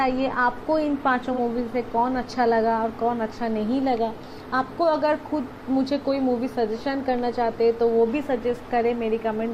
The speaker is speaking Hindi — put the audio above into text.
बताइए आपको इन पांचों मूवी से कौन अच्छा लगा और कौन अच्छा नहीं लगा आपको अगर खुद मुझे कोई मूवी सजेशन करना चाहते हैं तो वो भी सजेस्ट करें मेरी कमेंट